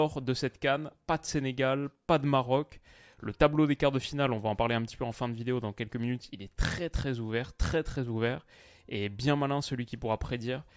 de cette canne, pas de Sénégal, pas de Maroc. Le tableau des quarts de finale, on va en parler un petit peu en fin de vidéo dans quelques minutes, il est très très ouvert, très très ouvert, et bien malin celui qui pourra prédire